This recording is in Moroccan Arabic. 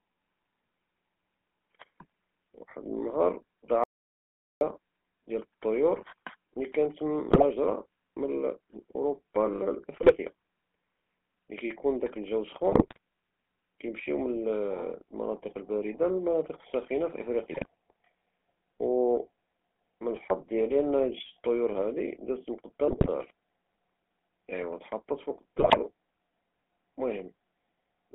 واحد النهار ضاعت العائلة ديال الطيور المهاجرة من اوروبا لافريقيا ملي كيكون جاك الجو سخون كيمشيو من المناطق الباردة للمناطق الساخنة في افريقيا ومن حظ ديالي شت الطيور هاذي دازت قدام الدار وحطت فوق الدار المهم